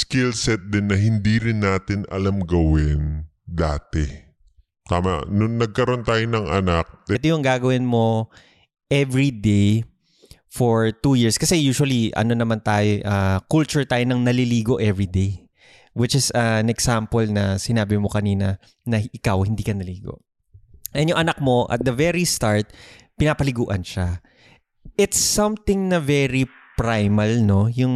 skill set din na hindi rin natin alam gawin dati. Tama. Nung nagkaroon tayo ng anak, ito yung gagawin mo every day for two years. Kasi usually, ano naman tayo, uh, culture tayo ng naliligo every day. Which is uh, an example na sinabi mo kanina na ikaw hindi ka naligo. And yung anak mo, at the very start, pinapaliguan siya. It's something na very primal, no? Yung